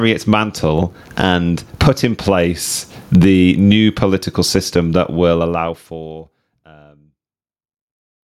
its mantle, and put in place the new political system that will allow for um,